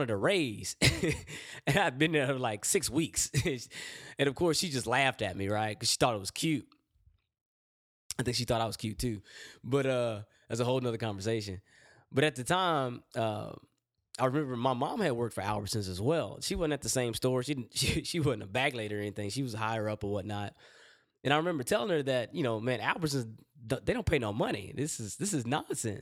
a raise. and I'd been there like six weeks. and of course, she just laughed at me, right? Because she thought it was cute. I think she thought I was cute too. But uh, that's a whole nother conversation. But at the time, uh, I remember my mom had worked for Albertsons as well. She wasn't at the same store. She didn't, she, she wasn't a bag lady or anything. She was higher up or whatnot. And I remember telling her that, you know, man, Albertsons they don't pay no money. This is this is nonsense.